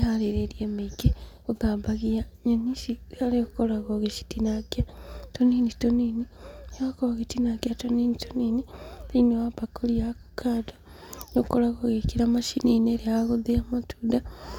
mĩharĩrĩrie mĩingĩ, ũthambagia nyeni ici harĩa ũkoragwo ũgĩcitinangia tũnini tũnini, rĩrĩa wakorwo ũgĩcitinangia tũnini tũnini thĩinĩ wa mbakũri yaku kando, nĩũkoragwo ũgĩkĩra macini-inĩ ĩrĩa ya gũthĩa matunda,